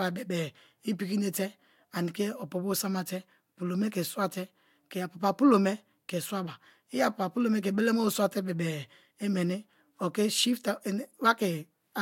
bebe-e i piki inete ani ke opo bo samate pulo me ke swaba, i apapa pulo me ke beleme bo swate bebe-e i meni wa ke